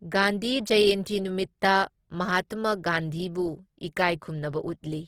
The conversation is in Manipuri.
ꯒꯥꯟꯙꯤ ꯖꯌꯦꯟꯇꯤ ꯅꯨꯃꯤꯠꯇ ꯃꯍꯥꯠꯇꯃ ꯒꯥꯟꯙꯤꯕꯨ ꯏꯀꯥꯏ ꯈꯨꯝꯅꯕ ꯎꯠꯂꯤ꯫